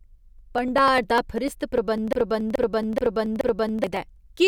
भंडार दा फरिस्त प्रबंधन दा ऐ।